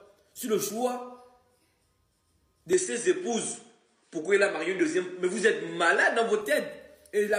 sur le choix de ses épouses pourquoi il a marié une deuxième Mais vous êtes malade dans vos têtes. Et la